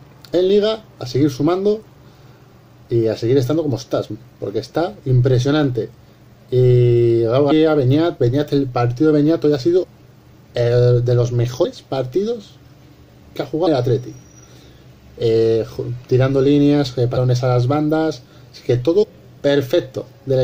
en liga, a seguir sumando y a seguir estando como estás, porque está impresionante. Y Gabo García, Beñat, Beñat, el partido de Beñat hoy ha sido el de los mejores partidos que ha jugado en el Atleti. Eh, tirando líneas, eh, balones a las bandas, así que todo perfecto del